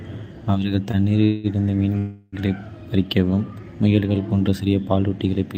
அவர்கள் தண்ணீரில் இருந்து மீன்களைப் பறிக்கவும், முயல்கள் போன்ற சிறிய பாலூட்டிகளைப்